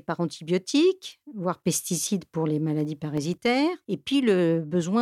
par antibiotiques, voire pesticides pour les maladies parasitaires, et puis le besoin